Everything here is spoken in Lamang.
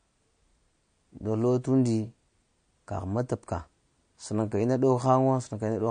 mulwa t' undi kagh matəb ka sənan ka ina ɗow ghaŋ wo, sənaŋ ka ina kol ɗow